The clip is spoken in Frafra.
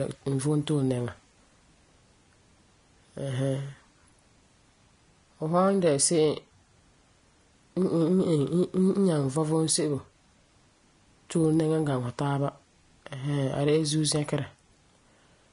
n vom tole nɛŋa. Ɛɛn hɛɛn. Fu san dɛna la se'em n n n iŋɛ n nyaŋɛ vɔ' vom sebo tole nɛŋa gaŋɛ fu taaba ɛɛn hɛɛn, a de la zuuzɛkerɛ.